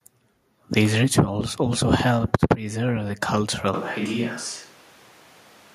These rituals also helped preserve the cultural ideas.